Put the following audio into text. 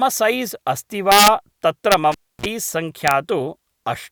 सैॹ् अस्ति वा तत्र मम सैॹ् संख्या तु अष्ट